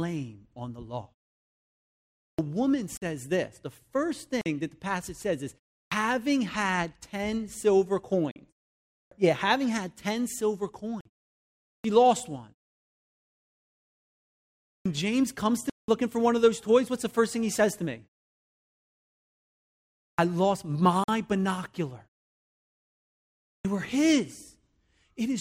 claim on the lost. woman says this. The first thing that the passage says is having had 10 silver coins, or yeah, having had 10 silver coins, she lost one. When James comes to looking for one of those toys, what's the first thing he says to me? I lost my binoculars. were his. It is